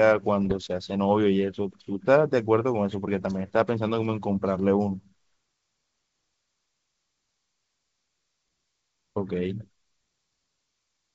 cuando se hace novio y eso? ¿Tú estás de acuerdo con eso? Porque también estaba pensando como en comprarle uno. Ok,